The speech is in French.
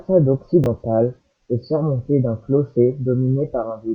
façade occidentale est surmontée d'un clocher dominé par un bulbe.